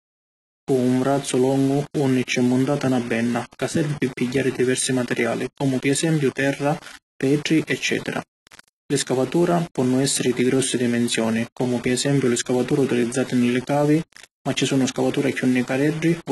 cu un vrazzu longu unni c’è muntata na benna ca servi pi pigghiari diversi materiali comu pi esempiu terra, petri, eccetera. Li scavatura ponnu essiri di grossi dimensioni comu pi esempiu li scavatura utilizzati ni li cavi ma ci sunnu scavatura chiù nicareddi